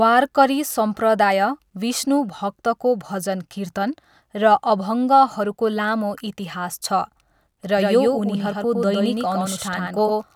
वारकरी सम्प्रदाय, विष्णु भक्तको भजन कीर्तन र अभङ्गहरूको लामो इतिहास छ र यो उनीहरूको दैनिक अनुष्ठानको